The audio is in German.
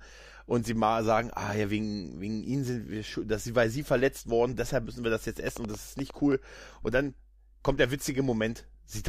und sie mal sagen, ah ja, wegen, wegen ihnen sind wir dass sie, weil sie verletzt worden, deshalb müssen wir das jetzt essen und das ist nicht cool. Und dann kommt der witzige Moment, sie